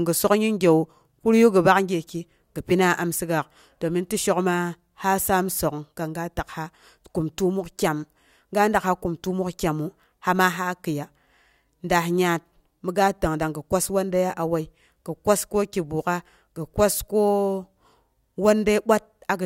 gi sok yingewu, kuni gi bak gyeki gi pina amsigaak domin tɨ shok ma aa saam sok'ung kang ga takha kum təomok kyam. Ga dakha kum təomok kyamu himaa ha kɨiya. Daah yaat mi ga tək dagi kwas wandeyo a wai, gi kwas ko ki bukla, gi kwas ko wandə bwat agi